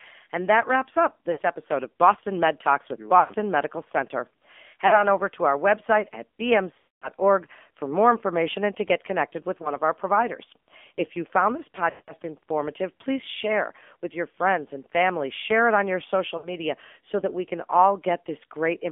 And that wraps up this episode of Boston Med Talks with you're Boston welcome. Medical Center. Head on over to our website at bmc.org for more information and to get connected with of our providers. If you found this podcast informative, please share with your friends and family. Share it on your social media so that we can all get this great